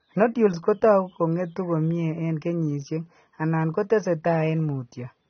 Nodules kotagu kongetu komye en kenyisiek, anan kotestai en mutyo